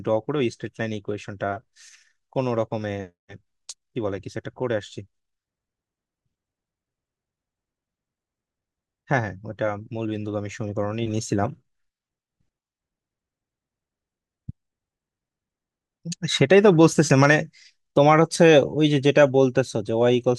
draw করে ওই straight line ইকুয়েশনটা কোনো রকমে কি বলে কিছু একটা করে আসছি হ্যাঁ হ্যাঁ ওটা মূল বিন্দুগামী সমীকরণই নিয়েছিলাম সেটাই তো বুঝতেছে মানে তোমার হচ্ছে ওই যে যেটা বলতেছো যে ওয়াই ইকুয়ালস